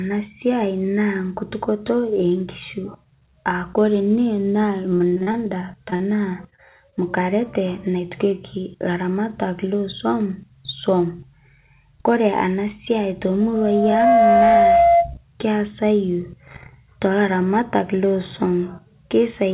ana siai naa nkutukoto eenkishu aakore ene naa lmunanda tanaa mukarate naitukieki laramatak lesuom suom. Kore ana siai te muruai aang naa keasayu talaramatak lesuom keisaidia